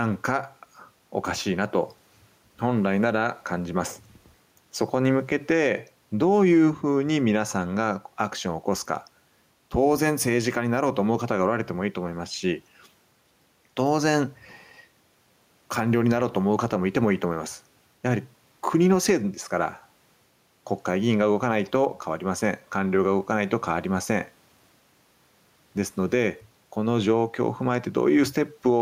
んかおかしいなと、本来なら感じます。そこに向けて、どういうふうに皆さんがアクションを起こすか。当然政治家になろうと思う方がおられてもいいと思いますし、当然官僚になろうと思う方もいてもいいと思います。やはり国の制度ですから、国会議員が動かないと変わりません。官僚が動かないと変わりません。ですので、この状況を踏まえてどういうステップ